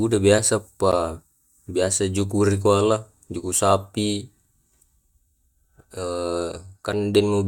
buda biasa pa biasa jukuri kuala, juku sapi, kande mu